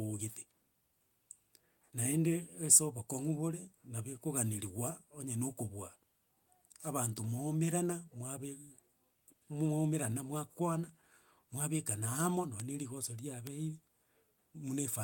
babogete. Naende, ase obokong'u bore, nabo ekoganeriwa onye nokobua abanto mwaumerana mwabeee mwaumerana mwakwana mwabekana amo, nonya na erigoso riabeire, buna